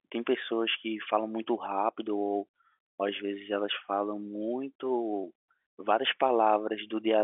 tem pessoas que falam muito rápido ou, ou às vezes elas falam muito várias palavras do